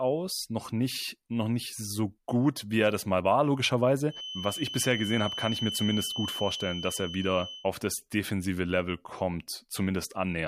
aus. Noch nicht, noch nicht so gut, wie er das mal war, logischerweise. Was ich bisher gesehen habe, kann ich mir zumindest gut vorstellen, dass er wieder auf das defensive Level kommt, zumindest annähernd,